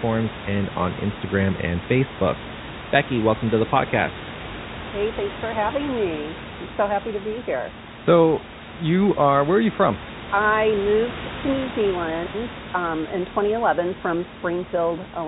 platforms and on Instagram and Facebook. Becky, welcome to the podcast. Hey, thanks for having me. I'm so happy to be here. So, you are, where are you from? I moved to New Zealand um, in 2011 from Springfield,